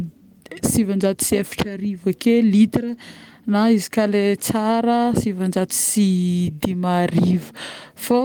sivin-jato sy eftrarivo ake litre na iz ka le tsra sivin-jato sy dimarivo fô